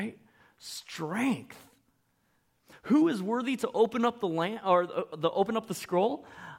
right? Strength. Who is worthy to open up the land or the, the open up the scroll?